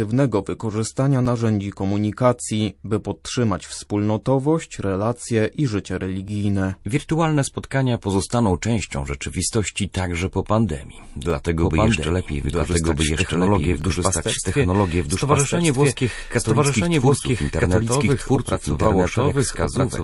wykorzystania narzędzi komunikacji, by podtrzymać wspólnotowość, relacje i życie religijne. Wirtualne spotkania pozostaną częścią rzeczywistości także po pandemii. Dlatego, by jeszcze lepiej wykorzystać technologię w duszpasterstwie, Stowarzyszenie Włoskich Katolickich twórców internetowych opracowało szereg wskazówek